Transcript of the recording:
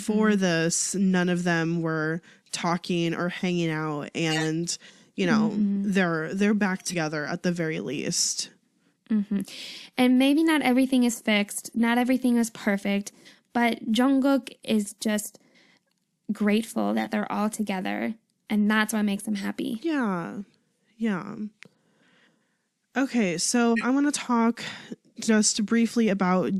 before mm-hmm. this, none of them were talking or hanging out and you know, mm-hmm. they're they're back together at the very least. Mm-hmm. And maybe not everything is fixed, not everything is perfect, but Jungkook is just grateful that they're all together and that's what makes him happy. Yeah. Yeah. Okay, so I want to talk just briefly about